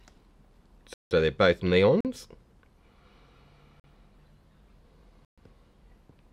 So they're both neons.